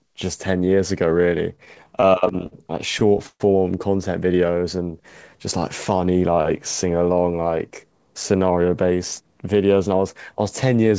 just 10 years ago, really. Um, like short form content videos and just like funny, like sing along, like scenario based videos. And I was I was 10 years